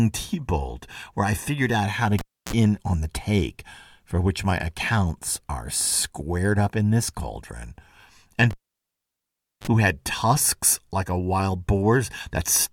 Tybalt, where I figured out how to in on the take, for which my accounts are squared up in this cauldron. And who had tusks like a wild boar's that stuck